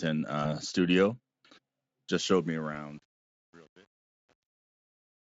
uh, studio, just showed me around real bit. Wow. But then later, yeah.